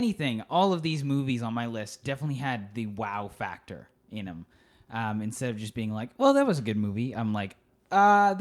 anything, all of these movies on my list definitely had the wow factor in them. Um, instead of just being like, well, that was a good movie, I'm like, uh,